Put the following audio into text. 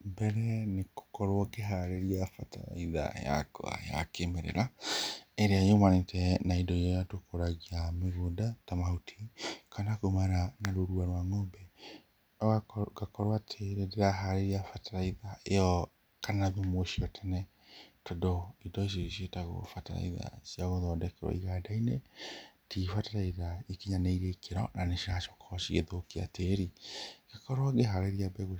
Rĩrĩa nĩĩ ngũkorwo ngĩharĩria bataraitha yakwa ya kĩmerera, ĩrĩa yũmanĩte na indo irĩa tũkũragia mĩgũnda ta mahuti, kana kumana na rũrua rwa ng'ombe. Ngakorwo atĩ nĩndĩraharĩria bataraitha ĩyo kana thumu ũcio tene, tondũ indo icio ciĩtagwo bataraitha cia gũthondekerwo iganda-inĩ, ti bataraitha ikinyanĩirie ikĩro na nĩ bataraitha cirakorwo igĩthũkia tĩri. Ngakorwo ngĩharĩria mbegũ